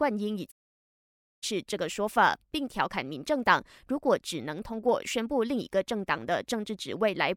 冠英已经斥这个说法，并调侃民政党：如果只能通过宣布另一个政党的政治职位来